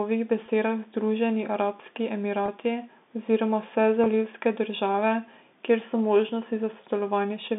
besedah Združeni arabski emirati oziroma vse zalivske države, kjer so možnosti za sodelovanje še